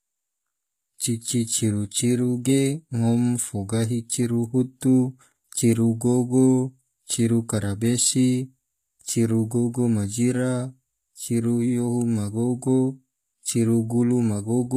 Cici ciru-ciru ge ngom fo gahi ciru hutu, ciru gogo, ciru karabesi, ciru gogo ma jira, ciru yohu ma gogo, ciru gulu ma gogo